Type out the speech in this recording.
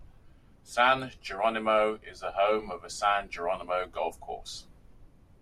San Geronimo is the home of the San Geronimo Golf Course.